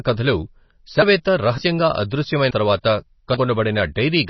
కథలు శాస్త్రవేత్త రహస్యంగా అదృశ్యమైన తర్వాత కనుగొనబడిన డైరీగా